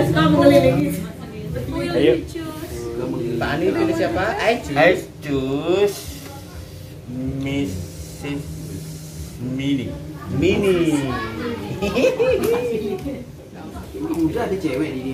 Ayo. Pak Ani pilih siapa? Aicus. Aicus. Mrs. Mini. Mini. Udah ada cewek di